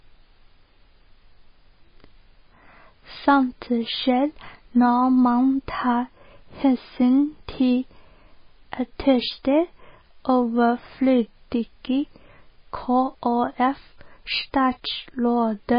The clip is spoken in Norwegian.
Sånt skjer når man tar hensyn til ateister, overflødige KrF-statsråder